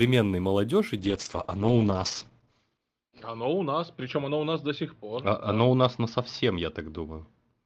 современной молодежи детство, оно у нас. Оно у нас, причем оно у нас до сих пор. А, да. Оно у нас на совсем, я так думаю.